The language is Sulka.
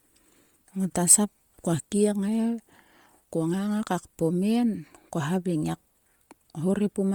Nginta sap. koa kie kngai ka kpom en koa haveng. "Ngiak hore pum